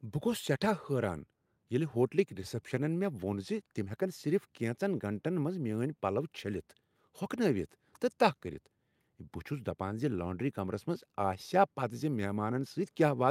بہٕ گوس سیٹھا حٲران ییٚلہ ہوٹلٕکۍ رسپشنن مےٚ ووٚن زِ تم ہیکن صرف کینژن گٲنٹن منز میٲنۍ پلو چھٔلتھ، ہۄکھنٲوتھ تہٕ تہہ کٔرتھ۔ بہٕ چھس دپان ز لانڈری کمرس آسیا یہ پتہ ز مہمانن سۭتۍ کیا وعدٕ